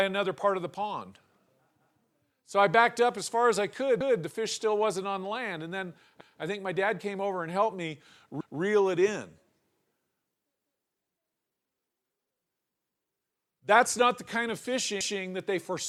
another part of the pond. So I backed up as far as I could. The fish still wasn't on land. And then I think my dad came over and helped me reel it in. That's not the kind of fishing that they